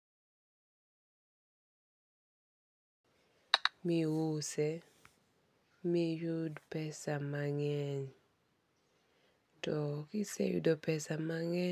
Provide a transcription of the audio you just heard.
miuse miyud pesa mang'eny. To kise yudo pesa mang'eny,